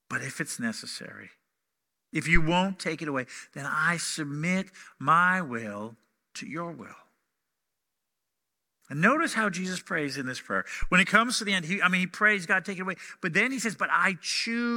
But if it's necessary, if you won't take it away, then I submit my will to your will. And notice how Jesus prays in this prayer. When it comes to the end, he, I mean, he prays, God, take it away. But then he says, But I choose,